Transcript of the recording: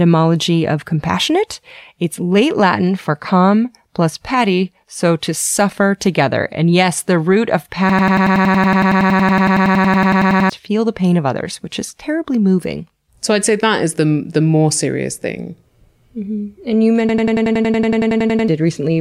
etymology of compassionate, it's late Latin for com plus pati, so to suffer together. And yes, the root of passion to feel the pain of others, which is terribly moving. So I'd say that is the the more serious thing. Mm-hmm. And you mentioned did recently